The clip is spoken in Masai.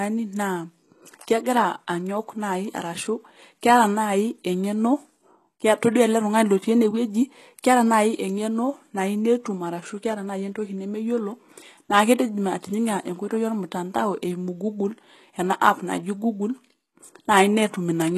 tung'ani naa kegira anyok nai arashu keata nai eng'eno, kea toduaa ele tung'ani lotii enewueji keata nai eng'eno nainetum arashu keata nai entoki nemeyiolo naake eidim atijing'a enkoitoi olmutandao eimu google ena app naji google nai netum ina